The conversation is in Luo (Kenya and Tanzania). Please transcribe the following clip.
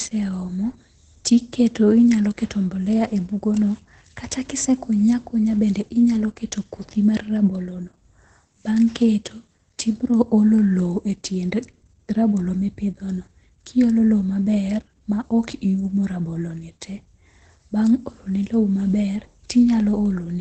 Kise omo, inyalo keto mbolea e bugo no. Kata kise kunye akunya bende inyalo ket kothi mar rabolo no. Bang' keto to ibiro olo low e tiend rabolo ma ipidho no. Kiolo lo maber ma ok iumo rabolo no te. Bang' olo ne low maber tinyalo olo